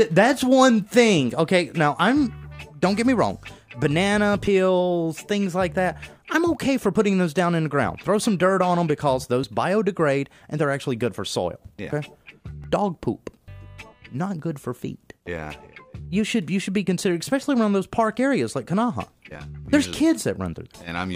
that's one thing. Okay, now I'm don't get me wrong. Banana peels, things like that. I'm okay for putting those down in the ground. Throw some dirt on them because those biodegrade and they're actually good for soil. Yeah. Okay? dog poop. Not good for feet. Yeah. You should you should be considered, especially around those park areas like Kanaha. Yeah. I'm There's usually, kids that run through. And I'm